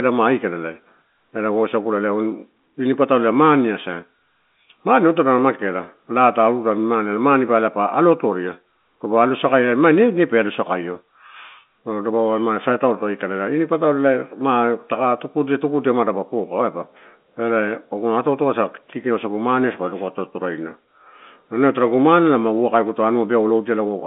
ma aikala aikala la, ela wasagu wain ini patalo ela mane asa. Mane odorola na mageala. Laa ta aloda amini, mane lala, are maneba pa alo atoria taupe alo sakaia ma ine pe alo sakaio. So, masataulo mape aikala ini patalo ma ka tukudia ma dapa poka aiba. Aguna atoato asa kiki wasagu ela mane sa lukauto atoroina. Ela inau taragu mane la magu uwaka egutolala anua beau atoudia lago